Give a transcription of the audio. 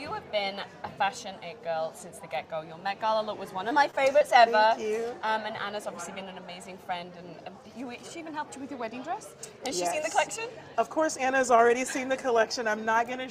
you have been a fashion it girl since the get go. Your Met Gala look was one of my favorites ever. Thank you. Um, and Anna's obviously been an amazing friend, and um, you, she even helped you with your wedding dress. Has yes. she seen the collection? Of course, Anna's already seen the collection. I'm not going to